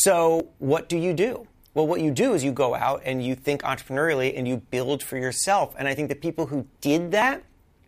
So, what do you do? Well, what you do is you go out and you think entrepreneurially and you build for yourself. And I think the people who did that,